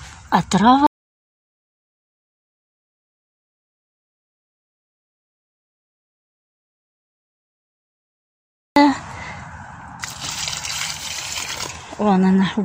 отрава. Вон она в